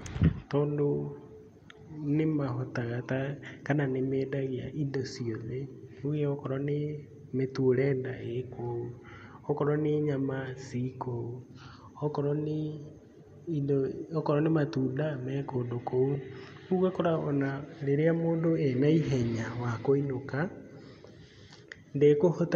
tondũ nĩ mahotaga kana nĩ mendagia indo ciothe, rĩu okorwo nĩ mĩtu ũrenda, ĩ kou, okorwo nĩ nyama ciĩ kou, okorwo nĩ indo okorwo nĩ matunda, me kũndũ kou, rĩu ũgakora ona rĩrĩa mũndũ e na ihenya wa kũinũka, ndekũhota